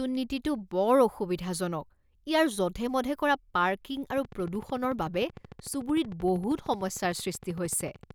নীতিটো বৰ অসুবিধাজনক। ইয়াৰ জধে মধে কৰা পাৰ্কিং আৰু প্ৰদূষণৰ বাবে চুবুৰীত বহুত সমস্যাৰ সৃষ্টি হৈছে।